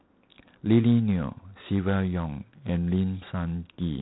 Lily Neo Silvia Yong and Lim Sun Gee